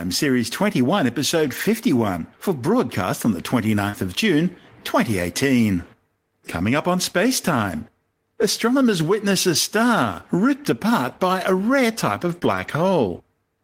Series 21, Episode 51, for broadcast on the 29th of June, 2018. Coming up on Spacetime, astronomers witness a star ripped apart by a rare type of black hole,